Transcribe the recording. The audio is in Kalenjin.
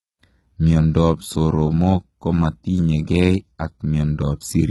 Miondop soromok komatinyee gei ak miondoop